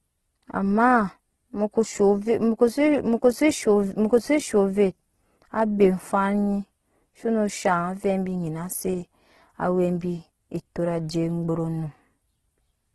amma muko ko sho mu ko se shoo ovet wa be fan nyishini shaŋ avɛɛ bi nyina ze awe bi eto ajei gburunum